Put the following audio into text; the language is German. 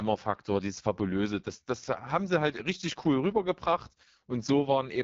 Glamour-Faktor, dieses Fabulöse, das, das haben sie halt richtig cool rübergebracht. Und so waren eben